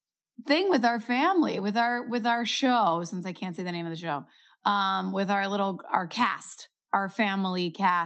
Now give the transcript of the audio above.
thing with our family, with our, with our show, since I can't say the name of the show, um, with our little, our cast, our family cast.